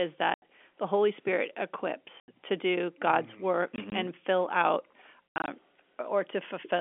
is that the Holy Spirit equips to do God's mm-hmm. work mm-hmm. and fill out um, or to fulfill